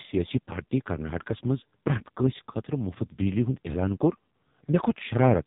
سیٲسی پارٹی کرناٹکس منٛز پرٛیتھ کٲنسہ خٲطرٕ مفٕت بجلی ہنٛد اعلان کوٚر، مےٚ کھوٚت شرارت۔